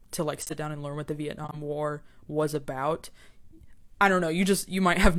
to like sit down and learn what the vietnam war was about I don't know, you just you might have